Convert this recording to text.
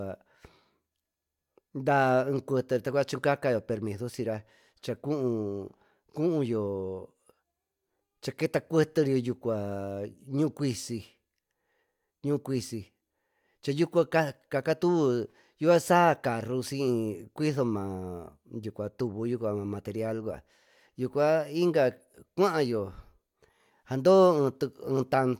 daecueterio cacayo permiso siyra chacuuyo cha keta cueterio ñuu cuisy yucua catuviyo yucua saa carro saa cuiso tuvo yuca material yucua cuaayo saadoyo etanto.